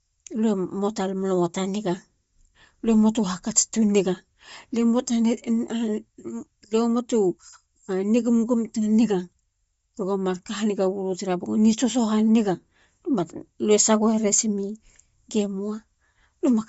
lu muata lomlomo ta niga. lu muatu nigumgum tu niga. li muatu nigumgum tu niga tego mar kahaniga wilu tara bong. ni sohosohu niga. lue sagoho here hasemi ge moa. lu ma